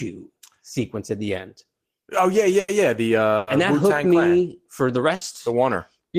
sequence at the end. Oh yeah, yeah, yeah. The uh, and that Wu-Tang hooked me for the rest. The Warner.